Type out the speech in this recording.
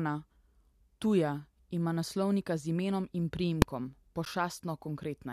Ona, tuja, ima naslovnika z imenom in priimkom, pošastno konkretna